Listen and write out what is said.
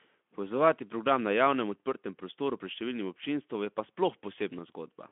Povezovati program na javnem, odprtem prostoru pred številnim občinstvom je pa sploh posebna zgodba.